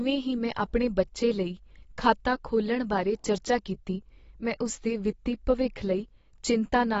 ਹੀ ਮੈਂ ਆਪਣੇ ਬੱਚੇ ਲਈ ਖਾਤਾ ਖੋਲ੍ਹਣ ਬਾਰੇ ਚਰਚਾ ਕੀਤੀ, ਮੈਂ ਉਸ ਦੇ ਵਿੱਤੀ ਭਵਿੱਖ ਲਈ ਚਿੰਤਾ ਨਾਲ